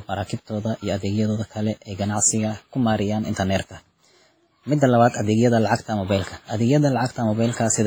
maareeyaan macaamiishooda iyo adeegyada kale ee ganacsiga iyagoo adeegsanaya internetka. Midda labaad: Adeegyada moobilka ee lacagta sida